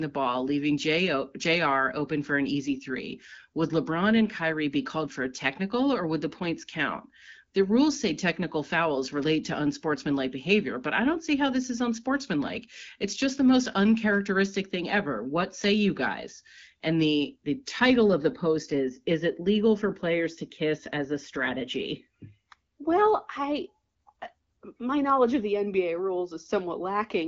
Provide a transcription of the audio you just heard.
the ball, leaving JR open for an easy three. Would LeBron and Kyrie be called for a technical or would the points count? The rules say technical fouls relate to unsportsmanlike behavior, but I don't see how this is unsportsmanlike. It's just the most uncharacteristic thing ever. What say you guys? And the, the title of the post is, is it legal for players to kiss as a strategy? Well, I uh, my knowledge of the NBA rules is somewhat lacking,